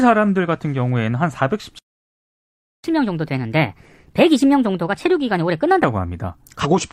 사람들 같은 경우에는 한 417명 정도 되는데 120명 정도가 체류 기간이 올해 끝난다고 합니다. 가고 싶지